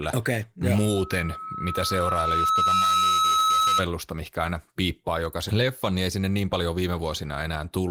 Okay, joo. Muuten, mitä seurailla just tota My ja sovellusta, mikä aina piippaa jokaisen leffan, niin ei sinne niin paljon viime vuosina enää